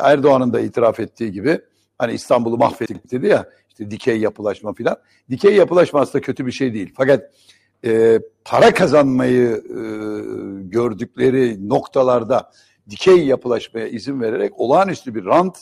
Erdoğan'ın da itiraf ettiği gibi hani İstanbul'u mahvettik dedi ya işte dikey yapılaşma filan. Dikey yapılaşma aslında kötü bir şey değil. Fakat e, para kazanmayı e, gördükleri noktalarda dikey yapılaşmaya izin vererek olağanüstü bir rant